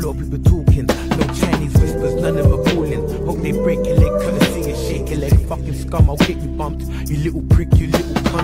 lot of people talking, no Chinese whispers, none of them are calling. Hope they break your leg, courtesy and shake your leg. Fucking scum, I'll get you bumped. You little prick, you little cunt.